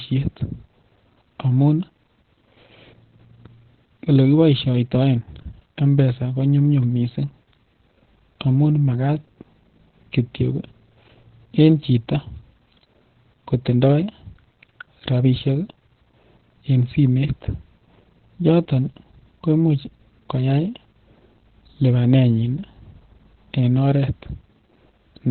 omun olekiboishoitoen mpesa konyumyum mising' amun makat kityo en choto kotindoi rabishek en simet yoton ko imuch koyai lipanenyin en oret